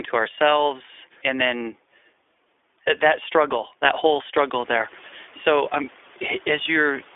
to ourselves and then uh, that struggle that whole struggle there so um, as you're